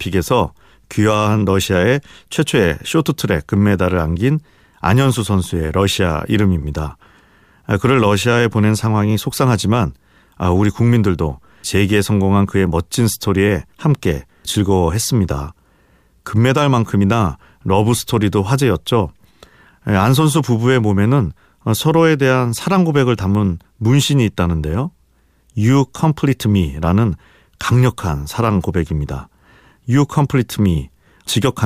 올림픽에서 귀화한 러시아의 최초의 쇼트트랙 금메달을 안긴 안현수 선수의 러시아 이름입니다. 아, 그를 러시아에 보낸 상황이 속상하지만 아, 우리 국민들도 재기에 성공한 그의 멋진 스토리에 함께 즐거워했습니다. 금메달만큼이나 러브 스토리도 화제였죠. 예, 안 선수 부부의 몸에는 어, 서로에 대한 사랑 고백을 담은 문신이 있다는데요. You Complete Me라는 강력한 사랑 고백입니다. You Complete Me 직역하면